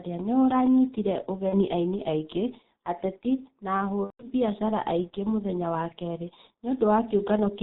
nĩ ũ ra nyitire ugeni aini aingĩ, ateti na ahũri biacara angĩ mũthenya wa Keri, nĩ ũndũ wa kĩũngano